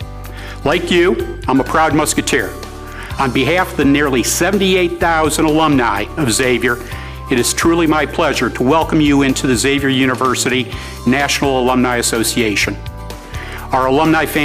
Like you, I'm a proud Musketeer. On behalf of the nearly 78,000 alumni of Xavier, it is truly my pleasure to welcome you into the Xavier University National Alumni Association. Our alumni